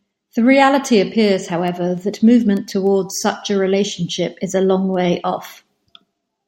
The reality appears however that movement towards such a relationship is a long way-off.